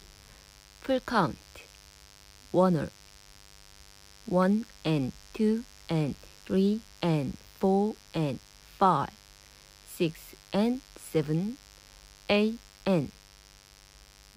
full count Warner 1 and 2 and 3 and 4 and 5 6 and 7 eight